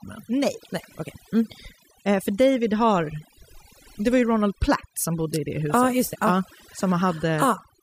barnen? Nej. Nej, Okay. Mm. Eh, för David har, det var ju Ronald Platt som bodde i det huset. Ja, just det. Ja. som hade, ja,